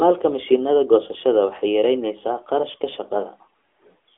Isticmaalka mishiinada goosashada waxay yaraynaysaa kharashka shaqada.